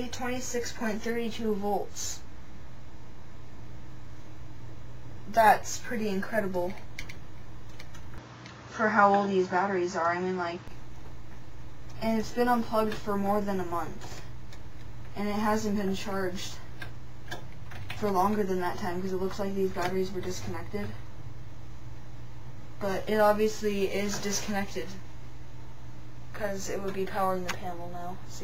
26.32 volts. that's pretty incredible for how old these batteries are. I mean, like, and it's been unplugged for more than a month. And it hasn't been charged for longer than that time because it looks like these batteries were disconnected. But it obviously is disconnected because it would be powering the panel now. See,